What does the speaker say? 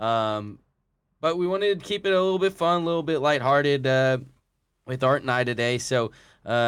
Um, but we wanted to keep it a little bit fun, a little bit lighthearted uh, with Art and I today. So uh,